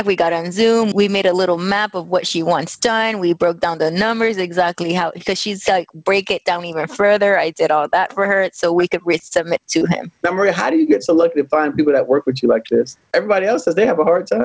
we got on Zoom, we made a little map of what she wants done. We broke down the numbers exactly how, because she's like, break it down even further. I did all that for her so we could resubmit to him. Now, Maria, how do you get so lucky to find people that work with you like this? Everybody else says they have a hard time.